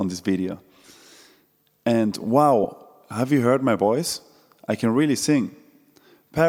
on this video. And wow, have you heard my voice? I can really sing.